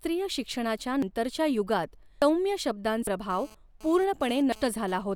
शिक्षणाच्या नंतरच्या युगात सौम्य शब्दांचा प्रभाव पूर्णपणे नष्ट झाला